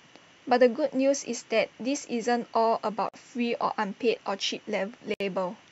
but the good news is that this isn't all about free or unpaid or cheap lamb labour